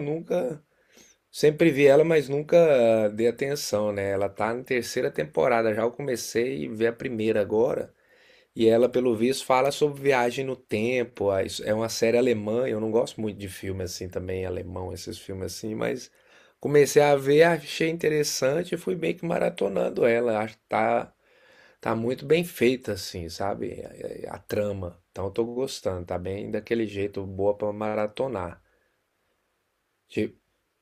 nunca, sempre vi ela, mas nunca dei atenção, né? Ela tá na terceira temporada, já eu comecei a ver a primeira agora. E ela, pelo visto, fala sobre viagem no tempo. Ah, isso- É uma série alemã, eu não gosto muito de filme assim também, alemão, esses filmes assim, mas comecei a ver, achei interessante e fui meio que maratonando ela. Acho que tá Tá muito bem feita, assim, sabe? A, a- a trama. Então eu tô gostando, tá bem daquele jeito, boa pra maratonar. Tipo,